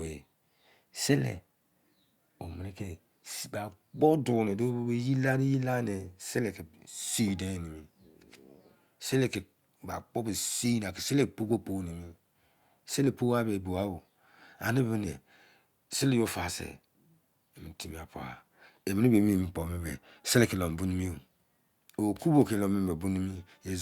yi. sili omini ki bẹ akpọọ duu duo mu la eyi laa nẹ sili ki sei dein emi. Sili pou ki pou nimi sili pougha ba ebugha o. Ani bibi ni sili e yọfa sẹ. Emini timi a puəgha. Emini bei mi kpọ bẹ sili ke i lei mọ bịyọ bọ bọ nimi okubo ke ị lei mo bị yọ bo nimi